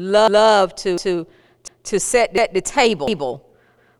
loved to to set the table